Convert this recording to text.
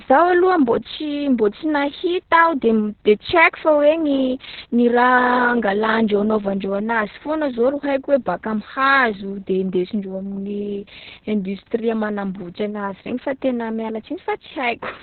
Zaho aloha mbô tsy- mbô tsy nahita aho de m- de tsy haiko fa hoe gny- ny raha angalandreo anaovandreo anazy foana zao ro haiko hoe baka am'hazo. De indesindreo amnin’ny industrie manamboatsy anazy fa tena miala tsiny fa tsy haiko.